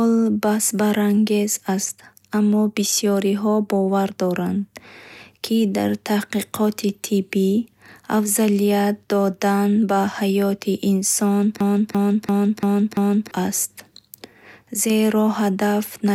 баҳсбарангез аст, аммо бисёриҳо бовар доранд, ки дар таҳқиқоти тиббӣ афзалият додан ба ҳаёти инсон аст, зеро ҳадаф